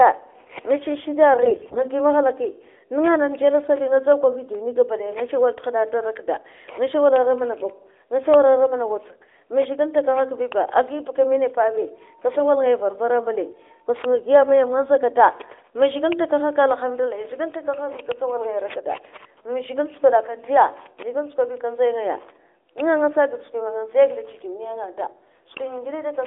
aray dadi anga gada ndiya anta agada gi, aray zana agi kata a zhigilè agada takaha nga anagada warda, nga shèwala ara man a kuda, man zhigilè tsukoda kandi man zhigilè ntsuko bi ka ndzay ngaya nènga angasa agidè skwi man nga ndziya agidè duniya anganta,